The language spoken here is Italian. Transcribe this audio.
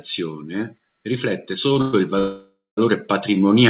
capitalizzazione riflette solo il valore patrimoniale